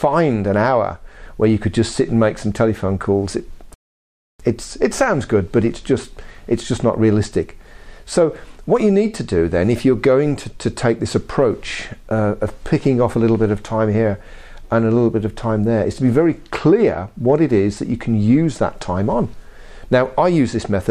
find an hour where you could just sit and make some telephone calls, it, it's, it sounds good, but it's just, it's just not realistic. So, what you need to do then, if you're going to, to take this approach uh, of picking off a little bit of time here and a little bit of time there, is to be very clear what it is that you can use that time on. Now, I use this method